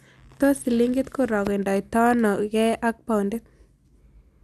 Tos' silingiit karogendoito ano gee ak paondit